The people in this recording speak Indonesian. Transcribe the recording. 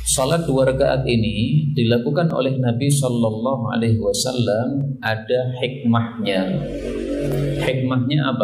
Salat dua rakaat ini dilakukan oleh Nabi Shallallahu Alaihi Wasallam ada hikmahnya. Hikmahnya apa?